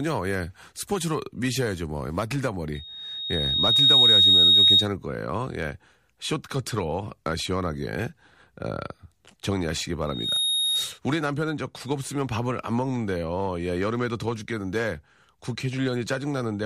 예. 스포츠로 미셔야죠, 뭐. 마틸다 머리. 예. 마틸다 머리 하시면 좀 괜찮을 거예요. 예. 쇼트커트로 아, 시원하게. 아, 정리하시기 바랍니다. 우리 남편은 저 국없으면 밥을 안 먹는데요. 예, 여름에도 더워 죽겠는데 국 해주려니 짜증나는데